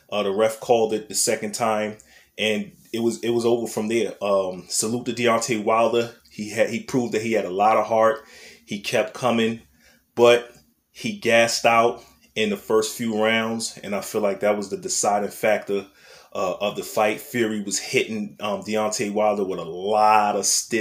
Uh, the ref called it the second time, and it was it was over from there. Um, salute to Deontay Wilder. He had he proved that he had a lot of heart. He kept coming but he gassed out in the first few rounds, and I feel like that was the deciding factor uh, of the fight. Fury was hitting um, Deontay Wilder with a lot of stiff,